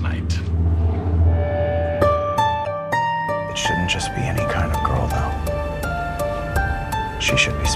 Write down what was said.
night. It shouldn't just be any kind of girl, though. She should be